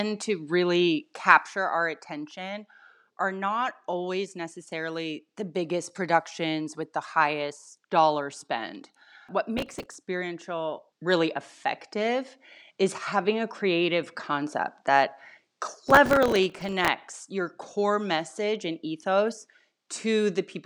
to really capture our attention are not always necessarily the biggest productions with the highest dollar spend. What makes experiential really effective is having a creative concept that cleverly connects your core message and ethos to the people